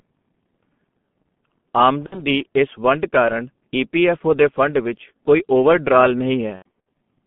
ਆਮਦਨ ਦੀ ਇਸ ਵੰਡ ਕਾਰਣ ਈਪੀਐਫਓ ਦੇ ਫ਼ੰਡ ਵਿਚ ਕੋਈ ਓਵਰ ਡਰਾਅਲ ਨਹੀਂ ਹੈ।